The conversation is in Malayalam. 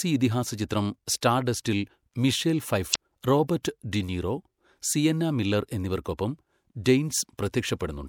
ഇതിഹാസ ചിത്രം സ്റ്റാർഡസ്റ്റിൽ Michelle Pfeiffer, Robert De Niro, Sienna Miller എന്നിവർക്കൊപ്പം ഡെയ്ൻസ് പ്രത്യക്ഷപ്പെടുന്നുണ്ട്.